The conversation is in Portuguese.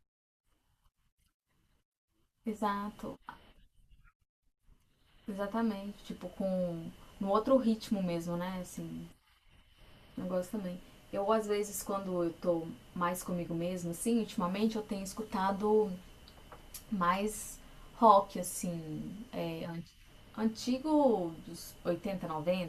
exato, exatamente. Tipo, com no outro ritmo mesmo, né? Assim, eu gosto também. Eu, às vezes, quando eu tô mais comigo mesma, assim, ultimamente eu tenho escutado mais rock, assim, é, Antigo dos 80 90